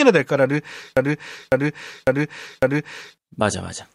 될까를 맞아, 맞아.